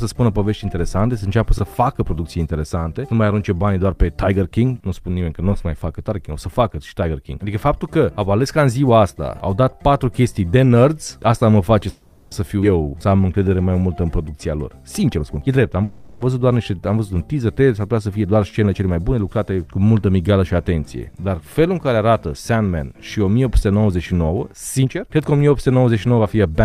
să spună povești interesante, să înceapă să facă producții interesante, nu mai arunce banii doar pe Tiger King, nu spun nimeni că nu o să mai facă Tiger King, o să facă și Tiger King. Adică faptul că au ales ca în ziua asta, au dat patru chestii de nerds, asta mă face să fiu eu, să am încredere mai mult în producția lor. Sincer o spun. E drept, am văzut doar niște, am văzut un teaser trailer, s-ar putea să fie doar scenele cele mai bune, lucrate cu multă migală și atenție. Dar felul în care arată Sandman și 1899, sincer, cred că 1899 va fi a